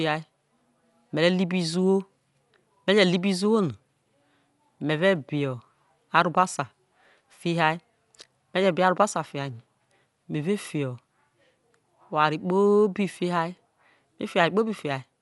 fiha me re lo ibizo me je lo ibizo no me re be arobasa fiha ae me je be arobasa fiha no me ve fi oware kpobi fiha